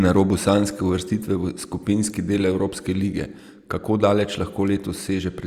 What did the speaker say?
na robu sanjske uvrstitve v skupinski del evropske lige, kako daleč lahko letos seže